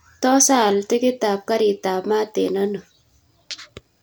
Tos aal tikit ab karit ab mat en eno